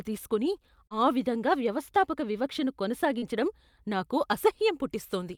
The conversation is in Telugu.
తీసుకొని, ఆ విధంగా వ్యవస్థాపక వివక్షను కొనసాగించడం నాకు అసహ్యం పుట్టిస్తోంది.